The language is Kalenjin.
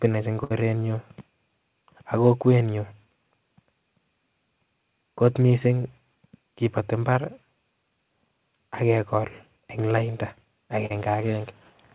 spinach eng korenyu ak kokwenyu, kot mising ii, kiboti mbar ii, ak kekol eng lainda akenga akenge.